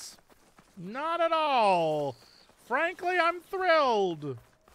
Not at all. Frankly, I'm thrilled.